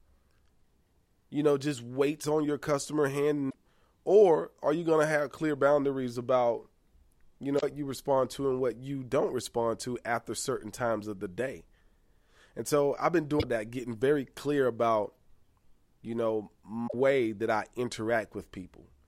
you know, just waits on your customer hand Or are you going to have clear boundaries about, you know, what you respond to and what you don't respond to after certain times of the day? And so I've been doing of that, getting very clear about, you know, my way that I interact with people.